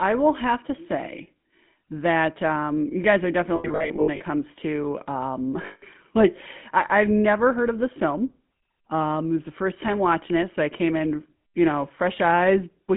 I will have to say that um, you guys are definitely right when it comes to um, like I- I've never heard of this film. Um, it was the first time watching it, so I came in, you know, fresh eyes,